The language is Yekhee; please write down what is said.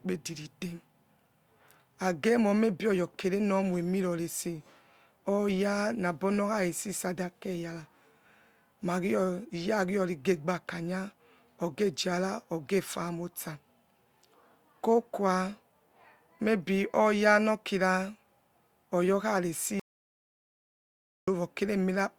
kpedi ride agemore maybe oyaokere no moimorese oyanabonokharesi sadaka wegare magior iragioriga kanya oge jona ogefamiosa maybe oya noker